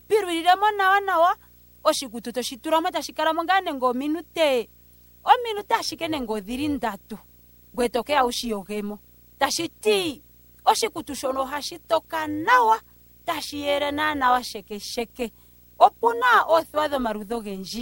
pilulilemo nawa nawa. sohikutu etoshi tulamo. etashi kala nando ominutte. ominute dhili nando ndatu ngweye tokeya wushi yogemo. tashiti oshikutu shono ohashi toka nawa. tashi yele naana sheke sheke. Opena oothewa dhomaludhi ogendji